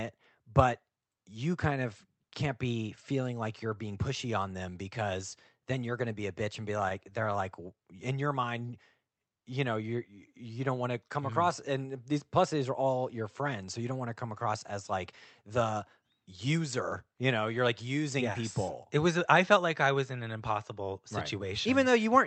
it, but you kind of can't be feeling like you're being pushy on them because then you're going to be a bitch and be like, they're like, in your mind, you know, you you don't want to come mm-hmm. across, and these plus these are all your friends, so you don't want to come across as like the user you know you're like using yes. people it was i felt like i was in an impossible situation right. even though you weren't